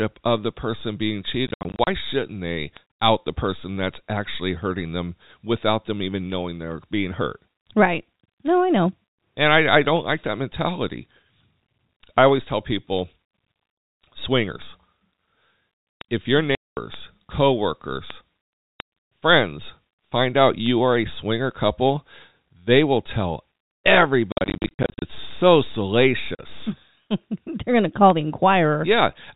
of the person being cheated on why shouldn't they out the person that's actually hurting them without them even knowing they're being hurt right no i know and i, I don't like that mentality i always tell people swingers if your neighbors coworkers friends find out you are a swinger couple they will tell everybody because it's so salacious. They're going to call the Enquirer. Yeah.